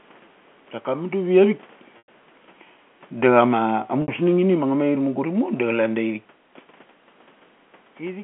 Daka mudu viavik, da chama amus ngini ma nga mair mangurup ma un da ch alan daithik. Ithik